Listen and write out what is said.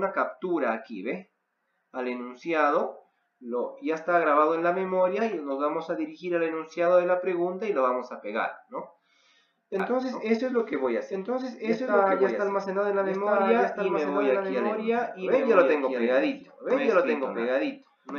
una captura aquí, ¿ve? Al enunciado. Lo, ya está grabado en la memoria y nos vamos a dirigir al enunciado de la pregunta y lo vamos a pegar, ¿no? Entonces, eso es lo que voy a hacer. Ya está, ya está almacenado en la memoria y me voy aquí al enunciado. ¿Ve? Ya lo tengo pegadito, no he escrito nada.